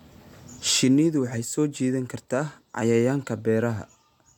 Shinnidu waxay soo jiidan kartaa cayayaanka beeraha.